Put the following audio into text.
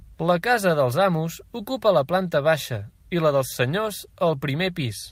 La casa dels amos ocupa la planta baixa i la dels senyors el primer pis.